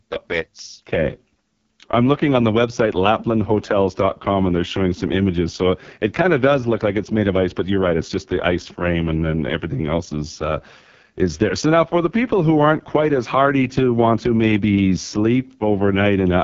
the beds. Okay. I'm looking on the website laplandhotels.com and they're showing some images. So it kind of does look like it's made of ice, but you're right. It's just the ice frame and then everything else is. Uh, is there so now for the people who aren't quite as hardy to want to maybe sleep overnight in an